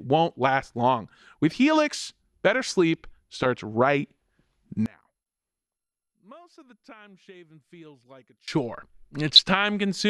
won't last long. With Helix, better sleep starts right now. Most of the time, shaving feels like a chore. It's time consuming,